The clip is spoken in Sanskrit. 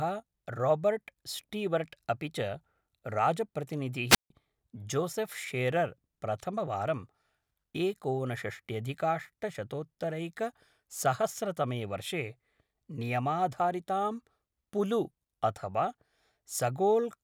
रोबर्ट् स्टीवर्ट् अपि च राजप्रतिनिधिः जोसेफ् शेरर् प्रथमवारं एकोनषष्ट्यधिकाष्टशतोत्तरैकसहस्रतमे वर्षे नियमाधारितां पुलु अथवा